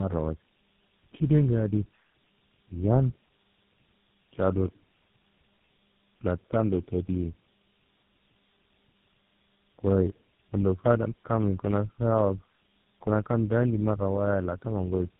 marrawayit kidanga adi yan cadu lantando cadiye goyi bundo fadan kammiyi kuna sirawuwa. Kuna kam dandi marrawayit lantamman goyo